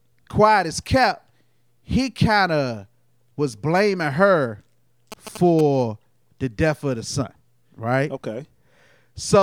quiet as kept, he kind of was blaming her for the death of the son, right? Okay.